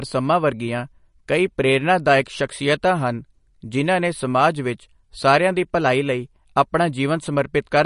ਨਰਸੱਮਾ ਵਰਗੀਆਂ ਕਈ ਪ੍ਰੇਰਣਾਦਾਇੱਕ ਸ਼ਖਸੀਅਤਾਂ ਹਨ, ਜਿਨ੍ਹਾਂ ਨੇ ਸਮਾਜ ਵਿੱਚ ਸਾਰਿਆਂ ਦੀ ਭਲਾਈ ਲਈ ਆਪਣਾ ਜੀਵਨ ਸਮਰਪਿਤ ਕਰ